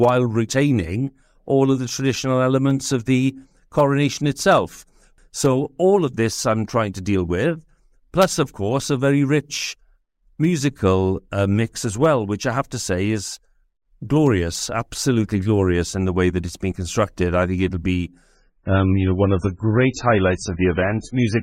while retaining all of the traditional elements of the coronation itself. So, all of this I'm trying to deal with, plus, of course, a very rich musical uh, mix as well, which I have to say is glorious, absolutely glorious in the way that it's been constructed. I think it'll be, um, you know, one of the great highlights of the event. Music